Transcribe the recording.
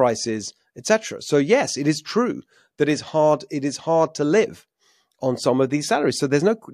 prices, etc. So yes, it is true that it's hard. It is hard to live on some of these salaries. So there's no